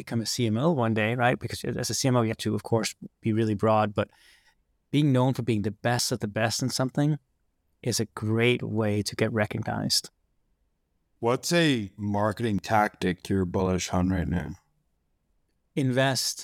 become a CMO one day, right? Because as a CMO, you have to, of course, be really broad. But being known for being the best of the best in something is a great way to get recognized. What's a marketing tactic you're bullish on right now? invest